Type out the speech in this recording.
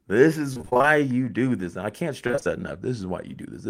This is why you do this. And I can't stress that enough. This is why you do this.